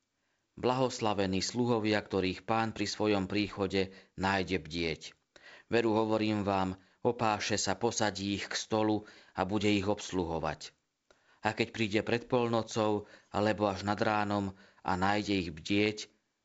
Blahoslavení sluhovia, ktorých pán pri svojom príchode nájde bdieť. Veru hovorím vám, opáše sa posadí ich k stolu a bude ich obsluhovať. A keď príde pred polnocou alebo až nad ránom a nájde ich bdieť,